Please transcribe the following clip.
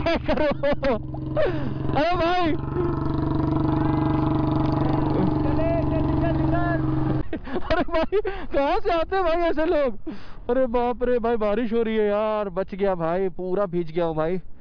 check करो अरे भाई अरे भाई कहाँ से आते हैं भाई ऐसे लोग अरे बाप रे भाई बारिश हो रही है यार बच गया भाई पूरा भीज गया हूँ भाई